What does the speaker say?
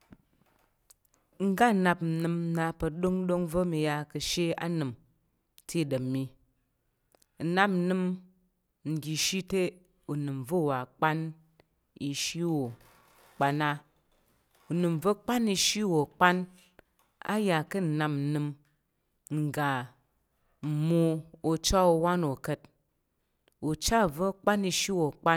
Ngga nnap nəm na pa̱ dongdong va̱ mi ya ka ashe anəm te i ɗom mi nnap nəm nggəshi te uvəngva̱ nwa pa ishi wo pa̱ na uvəgva̱ pa̱ ishiwo pa̱ aya ka̱ nnap nnəm ngga mwo ocha owan wo ka̱t ucha va̱ pa̱ ishi wo pa̱